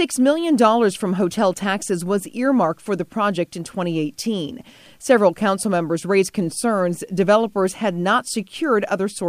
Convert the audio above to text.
$6 million from hotel taxes was earmarked for the project in 2018. Several council members raised concerns developers had not secured other